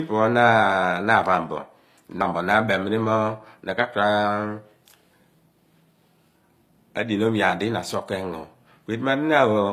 pho edi sighe adighi nom egey iyaar di kengo nyina sour iduonkuilo, naa pham ikpoki phi pe phọ, moony a mem kotueni obeni